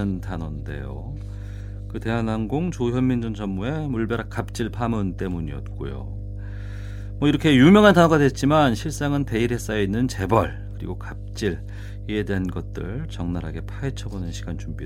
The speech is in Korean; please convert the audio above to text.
단어인데요. 그 대한항공 조현민 전 전무의 물벼락 갑질 파문 때문이었고요. 뭐 이렇게 유명한 단어가 됐지만 실상은 베일에 쌓여 있는 재벌 그리고 갑질 이에 대한 것들 적나라하게 파헤쳐보는 시간